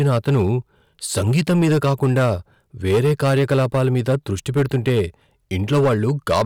అతను సంగీతం మీద కాకుండా వేరే కార్యకలాపాల మీద దృష్టి పెడుతుంటే ఇంట్లోవాళ్ళు